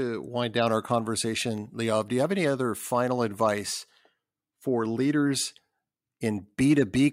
to wind down our conversation, Liav, do you have any other final advice for leaders in B2B